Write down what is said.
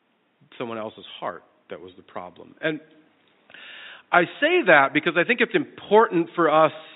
someone else's heart that was the problem. And I say that because I think it's important for us